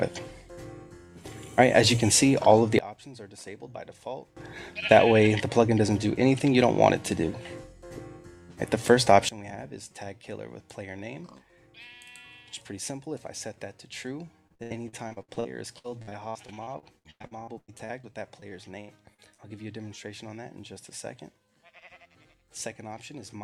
with. Alright, as you can see, all of the options are disabled by default. That way, the plugin doesn't do anything you don't want it to do. Right, the first option we have is Tag Killer with Player Name, which is pretty simple. If I set that to true, then anytime a player is killed by a hostile mob, that mob will be tagged with that player's name. I'll give you a demonstration on that in just a second. Second option is mobs